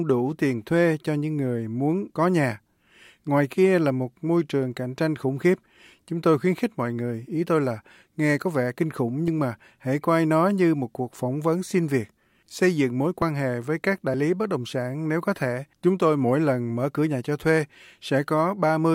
đủ tiền thuê cho những người muốn có nhà. Ngoài kia là một môi trường cạnh tranh khủng khiếp. Chúng tôi khuyến khích mọi người, ý tôi là nghe có vẻ kinh khủng nhưng mà hãy coi nó như một cuộc phỏng vấn xin việc. Xây dựng mối quan hệ với các đại lý bất động sản nếu có thể. Chúng tôi mỗi lần mở cửa nhà cho thuê sẽ có